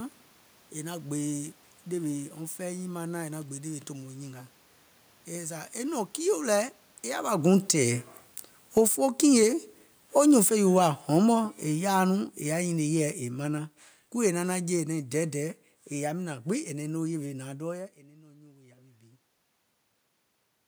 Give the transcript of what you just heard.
è naŋ gbèè ɗèwè wɔŋ fɛi nyìmaŋ è naŋ gbèè ɗèwè tòmo nyìnga. Yèè zȧ e nɔ̀ŋ kiio lɛ̀ è yaȧ wa guùŋ tɛ̀ɛ̀, òfoo kiìŋ yèe, wo nyùùŋ fò wi wa hɔmɔɔ, è yaȧa nɔŋ e yaȧ nyìnìè yɛ̀ɛ è manaŋ, kuŋ è naŋ naȧŋ jeè è naŋ dɛɛdɛ̀ɛ̀ yèè yàwi nȧȧŋ gbiŋ è naiŋ noo yèwè nȧaŋ ɗɔɔ yɛɛ̀ è naiŋ nɔ̀ŋ nyùùŋ wèè yȧwi bi.